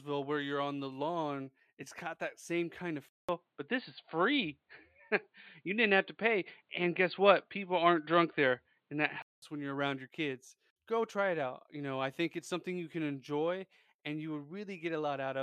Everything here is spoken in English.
where you're on the lawn it's got that same kind of feel but this is free you didn't have to pay and guess what people aren't drunk there and that helps when you're around your kids go try it out you know i think it's something you can enjoy and you will really get a lot out